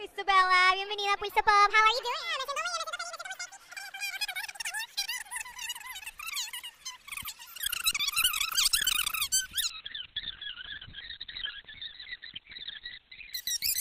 Bienvenida, Pulso Pop. How are you doing?